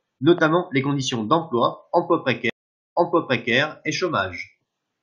notamment les conditions d’emploi, emploi précaire et chômage.